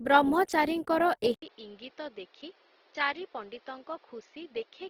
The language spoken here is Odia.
ବ୍ରହ୍ମଚାରୀଙ୍କର ଏହି ଇଙ୍ଗିତ ଦେଖି, ଚାରି ପଣ୍ଡିତଙ୍କ ଖୁସି ଦେଖେ